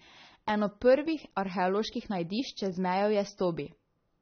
Eno prvih arheoloških najdišč čez mejo je Stobi.